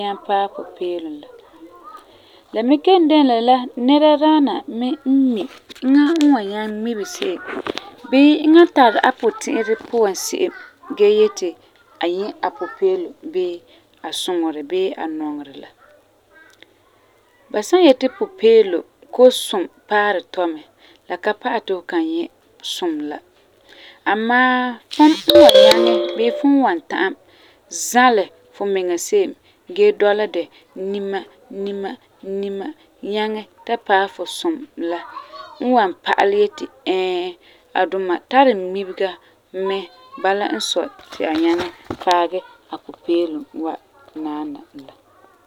nyaŋɛ paɛ pupeelum la. La me kelum dɛna la nɛra la daana n mi eŋa n wan nyaŋɛ ŋmibe se'em bii eŋa n tari a puti'irɛ puan se'em gee yeti a nyɛ a pupeelum bii a suŋerɛ bii a nɔŋerɛ la. Ba san yeti pupeelum koo sum paarɛ tɔi mɛ, la ka pa'alɛ ti fu kan nyɛ sum la. Amaa fum n wan nyaŋɛ bii fum n wan ta'am zalɛ fumiŋa se'em gee dɔla dɛ nima nima nyaŋɛ ta paɛ fu sum la n wan pa'alɛ yeti ɛɛ, a duma tari ŋmibega mɛ bala n sɔi ti a nyaŋɛ paagɛ a pupeelum wa naana la.